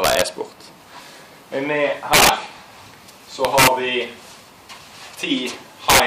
eller e-sport. Inni her så har vi ti